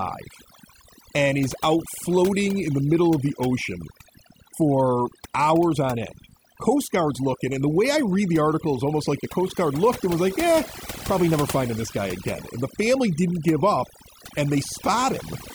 dive and is out floating in the middle of the ocean for hours on end. Coast Guard's looking, and the way I read the article is almost like the Coast Guard looked and was like, eh, probably never finding this guy again. And the family didn't give up and they spot him